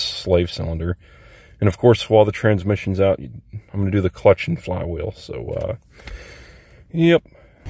slave cylinder and of course while the transmission's out I'm going to do the clutch and flywheel so uh, yep